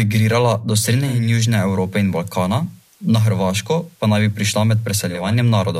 migrirala do srednje in južne Evrope in Balkana, na Hrvaško pa naj bi prišla med preseljevanjem narodov.